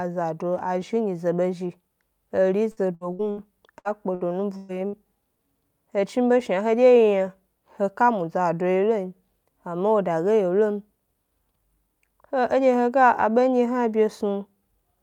azado a zhi nyize be zhi, eri zodo gnu m, a kpe do nubo ye m, he chnibe shna hedye yi yna he ka mu zado yi lo n, so edye he ga abendye hna bye snu